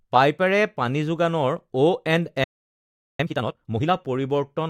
পাইপেৰে পানী যোগানৰ অএণ্ডএম শিতানত মহিলা পৰিৱৰ্তন